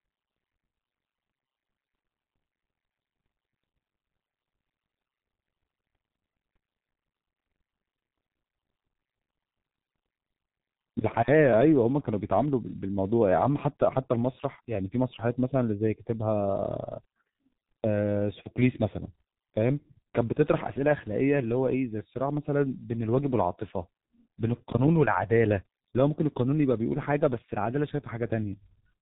بالحياة أيوة هما كانوا بيتعاملوا بال- بالموضوع يا عم حتى حتى المسرح يعني في مسرحيات مثلا اللي زي كاتبها آه، سوفوكليس مثلا فاهم كانت بتطرح أسئلة أخلاقية اللي هو إيه زي الصراع مثلا بين الواجب والعاطفة بين القانون والعدالة اللي هو ممكن القانون يبقى بيقول حاجة بس العدالة شايفة حاجة تانية